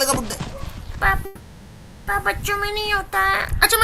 लगा बुड्ढे पापा बच्चों में नहीं होता अच्छा मैं